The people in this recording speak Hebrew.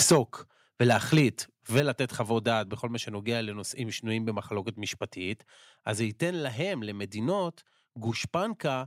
לפסוק ולהחליט ולתת חוות דעת בכל מה שנוגע לנושאים שנויים במחלוקת משפטית, אז זה ייתן להם, למדינות, גושפנקה